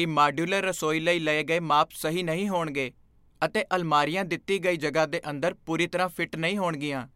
Modular ਰਸੋਈ ਲਈ ਲਏ ਗਏ ਮਾਪ ਸਹੀ ਨਹੀਂ ਹੋਣਗੇ, ਅਤੇ ਅਲਮਾਰੀਆਂ ਦਿੱਤੀ ਗਈ ਜਗ੍ਹਾ ਦੇ ਅੰਦਰ ਪੂਰੀ ਤਰ੍ਹਾਂ ਫਿੱਟ ਨਹੀਂ ਹੋਣਗੀਆਂ।